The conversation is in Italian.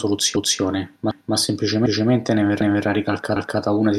soluzione, ma semplicemente ne verrà ricalcata una